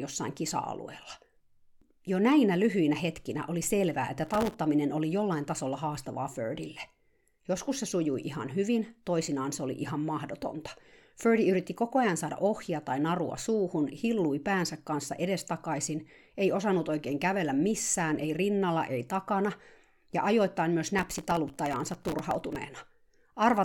jossain kisa-alueella. Jo näinä lyhyinä hetkinä oli selvää, että taluttaminen oli jollain tasolla haastavaa Ferdille. Joskus se sujui ihan hyvin, toisinaan se oli ihan mahdotonta – Ferdi yritti koko ajan saada ohja tai narua suuhun, hillui päänsä kanssa edestakaisin, ei osannut oikein kävellä missään, ei rinnalla, ei takana, ja ajoittain myös näpsi taluttajaansa turhautuneena. Arvata